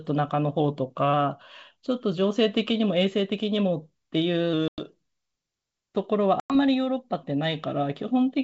っと中の方とか、ちょっと情勢的にも衛生的にもっていうところはまりヨーロッパってないから、基本